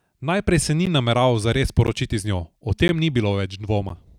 Najprej se ni nameraval zares poročiti z njo, o tem ni bilo več dvoma.